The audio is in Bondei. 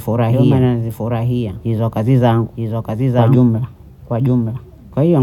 ndo maana nizifurahia hizo kazi zangu kwa jumla,